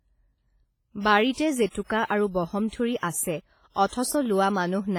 বাৰীতে জেতুকা আৰু বহমথুৰি আছে অথচ লোৱা মানুহ